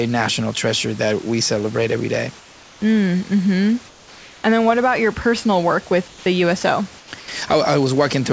a national treasure that we celebrate every day. Mm, hmm And then what about your personal work with the USO? I, I was walking through